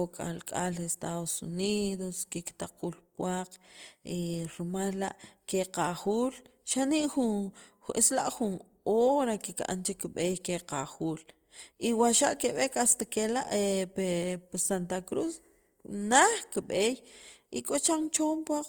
kalk'al k'o Estados Unidos kiktaquul puwaq rimal la' keqajuul xa' ne jun es la jun hora kikan che kib'eey jkeqajuul y wa xa' keb'eek kela' pe pi Santa Crux naj kib'eey y k'o chiran choom puwaq